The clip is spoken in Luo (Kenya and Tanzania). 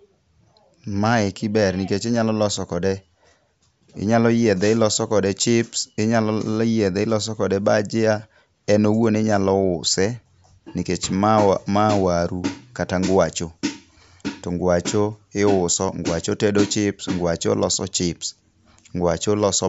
Maeki ber nikech inyalo loso kode inyalo yiedhe iloso kode chips inyalo yiedhe iloso kode bajia. En owuon inyalo use nikech ma waru kata ngwacho. To ngwacho iuso, ngwacho tedo chips, ngwacho loso chips, ngwacho loso